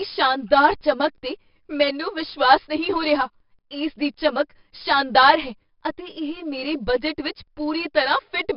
ਸ਼ਾਨਦਾਰ ਚਮਕ 'ਤੇ ਮੈਨੂੰ ਵਿਸ਼ਵਾਸ ਨਹੀਂ ਹੋ ਰਿਹਾ! ਇਸ ਦੀ ਚਮਕ ਸ਼ਾਨਦਾਰ ਹੈ ਅਤੇ ਇਹ ਮੇਰੇ ਬਜਟ ਵਿੱਚ ਪੂਰੀ ਤਰ੍ਹਾਂ ਫਿੱਟ